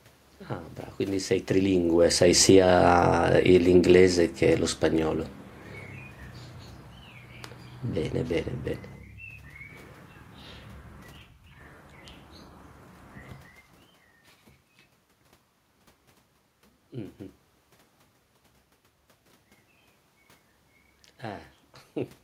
Ah, brava, quindi sei trilingue, sai sia l'inglese che lo spagnolo. Bene, bene, bene. Mhm. Eh.